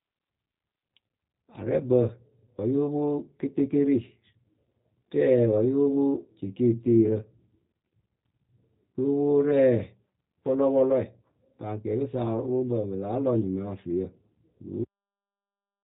Arɛɛbǝ wǝ́ yóo pwo ketekere, rɛɛyǝ wǝ́ yóo pwo jekeeteerǝ Yóo pwo rɛɛ pɔlɔpɔlɔɛ ŋpɨ akɛɛpǝ sa wǝrʊʊkpǝ pɨ láa lɔ nyɩmaasɩyǝ pɨ lóo